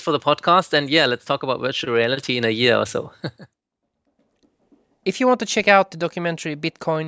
for the podcast. And yeah, let's talk about virtual reality in a year or so. If you want to check out the documentary Bitcoin,